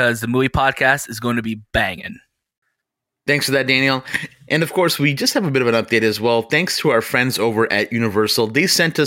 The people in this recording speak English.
the movie podcast is going to be banging. Thanks for that, Daniel. And of course, we just have a bit of an update as well. Thanks to our friends over at Universal, they sent us